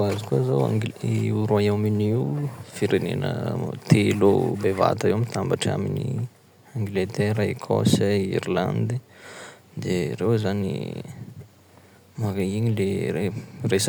azy koa zao Angl- io Royaume-Uni io firenena telo bevata io mitambatry aminy: Angleterre, i Ecosse, i Irlande, de reo zany manga igny le re- resaky